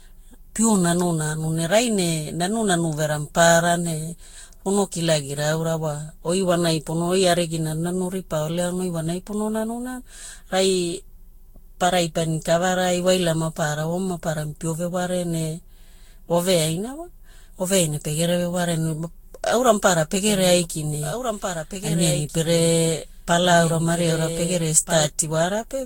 pio nanunanu. Rai ne naunau uvera mapaara ne pono kilagira aura wa goi wanai, oi arigi nanunanu oripaao ole oi wanai pono nanu na rai parai pani kavarai waila mapaara omi maparaai pio vearene waveaina wa. Wave aina pegere aiki ne aura ne aniani pere, pala aura, mari aura pegere stati wara pe